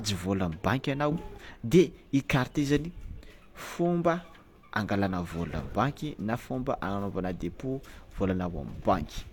vôla amin'ny banque anao de i carte i zany fomba angalana vôla amin'ny banque na fomba hagnanaovanao depôt vôlanao amy banque